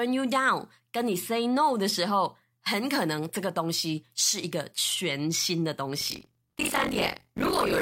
you down，跟你 say no 的时候，很可能这个东西是一个全新的东西。第三点，如果有